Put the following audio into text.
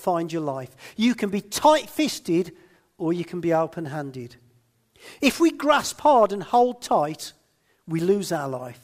find your life. You can be tight fisted or you can be open handed. If we grasp hard and hold tight, we lose our life.